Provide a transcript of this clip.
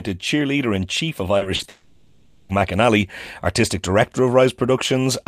cheerleader in chief of Irish McAnally, artistic director of Rise Productions,